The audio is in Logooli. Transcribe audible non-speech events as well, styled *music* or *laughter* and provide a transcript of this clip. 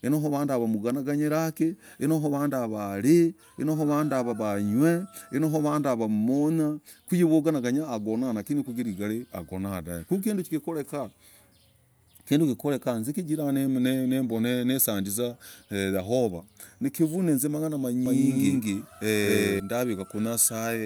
vanduu yavaa walinzaaki. noo, vanduu yavaa wanywe. no vanduu yavaa kwiri iv *hesitation* umanya agonah kwirigarii agonah dahv *hesitation* ku, kinduu. kirekah kinduu kikorekah sijielrah nenene. sandizah. yahovah, nikivune ndaayazaa, nikivune, hinz *hesitation* mang'ana, manyingi. ndavikah ku, nye'sa. *hesitation*